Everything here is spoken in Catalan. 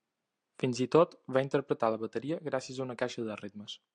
Fins i tot va interpretar la bateria gràcies a una caixa de ritmes.